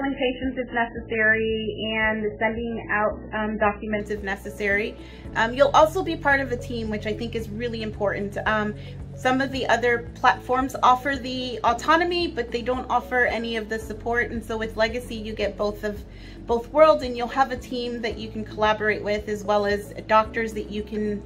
calling patients if necessary and sending out um, documents if necessary. Um, you'll also be part of a team, which I think is really important. Um, some of the other platforms offer the autonomy, but they don't offer any of the support. And so with Legacy, you get both of both worlds and you'll have a team that you can collaborate with as well as doctors that you can